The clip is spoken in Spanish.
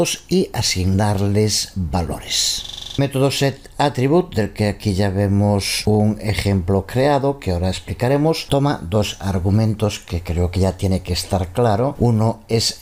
y asignarles valores. método setAttribute, del que aquí ya vemos un ejemplo creado que ahora explicaremos, toma dos argumentos que creo que ya tiene que estar claro. Uno es